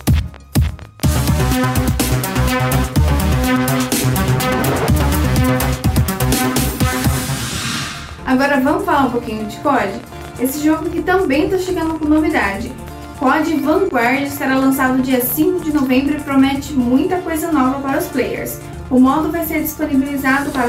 vamos falar um pouquinho de COD? Esse jogo que também está chegando com novidade. COD Vanguard será lançado dia 5 de novembro e promete muita coisa nova para os players. O modo vai ser disponibilizado para